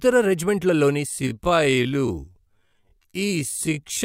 ఇతర రెజిమెంట్లలోని సిపాయిలు ఈ శిక్షలు